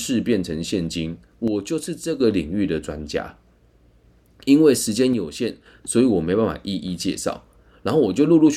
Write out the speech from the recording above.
识变成现金，我就是这个领域的专家。因为时间有限，所以我没办法一一介绍。然后我就陆陆续